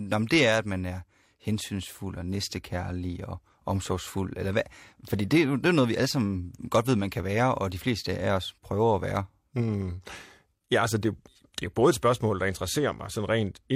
om det er, at man er hensynsfuld og næstekærlig og omsorgsfuld, eller hvad? Fordi det, det er noget, vi alle sammen godt ved, man kan være, og de fleste af os prøver at være. Mm. Ja, altså det, det er både et spørgsmål, der interesserer mig sådan rent